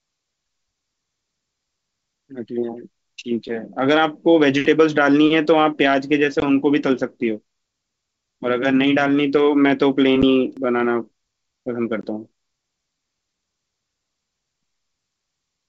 रख लिया ठीक है अगर आपको वेजिटेबल्स डालनी है तो आप प्याज के जैसे उनको भी तल सकती हो और अगर नहीं डालनी तो मैं तो प्लेन ही बनाना पसंद करता हूँ